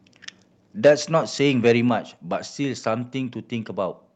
that's not saying very much but still something to think about